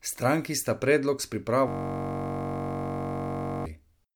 Stranki sta predlog s pripravo